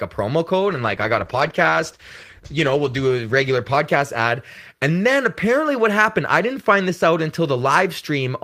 a promo code and like I got a podcast." You know, we'll do a regular podcast ad. And then apparently, what happened, I didn't find this out until the live stream